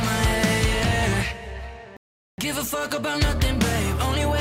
Give a fuck about nothing, babe Only way